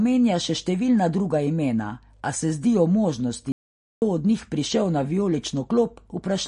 omenja še številna druga imena, a se zdijo možnosti, kdo od njih prišel na vijolično klop,